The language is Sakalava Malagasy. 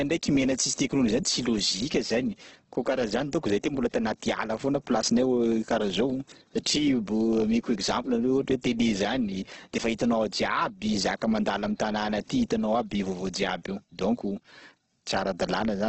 ndraiky miaina tsisy teknôlôzia zany tsy lôjika zany kô karaha zany taoko zay ty mbola tanaty ala foana plasinay karaha zao satria bô meko exemple anareo ohatra hoe tele zany de fa itanao ao jiaby zaka mandalo am'tanana ty, hitanao aby i vaovao jiaby io donko tsy ara-dalàna zany